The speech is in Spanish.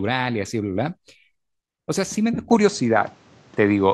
y así, bla, bla, o sea, sí me da curiosidad, te digo,